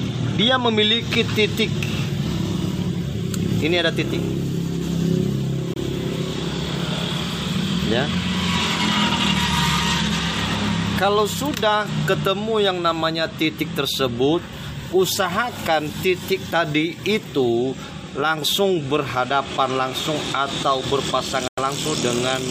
dia memiliki titik ini ada titik ya kalau sudah ketemu yang namanya titik tersebut usahakan titik tadi itu langsung berhadapan langsung atau berpasangan langsung dengan